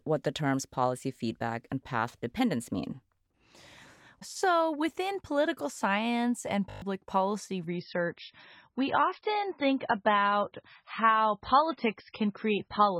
what the terms policy feedback and path dependence mean? So, within political science and public policy research, we often think about how politics can create